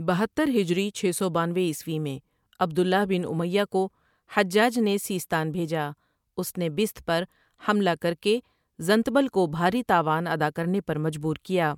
ٌٌٌبہتر ہجری چھ سو بانوے عیسوی میں عبد اللہ بن امیۃ کو حجاج نے سیستان بھیجا اس نے بست پر حملہ کر کے زنتبل کو بھاری تاوان ادا کرنے پر مجبور کیا۔